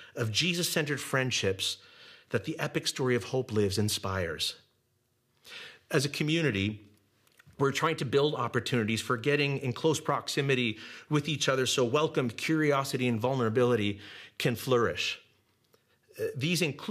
of Jesus centered friendships that the epic story of hope lives inspires. As a community, we're trying to build opportunities for getting in close proximity with each other so welcome, curiosity, and vulnerability can flourish. Uh, these include,